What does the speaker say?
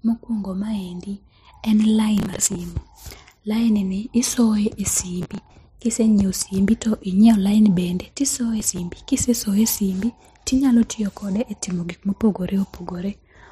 mokwongo maendi en lain mar simo. Lain ni isoye e simbi. Kisenyiew simbi to inyiew line bende tisoye e simbi. Kisesoye e simbi tinyalo tiyokode e timo gik mopogore opogore.